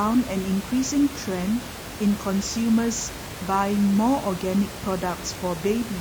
found an increasing trend in consumers buying more organic products for babies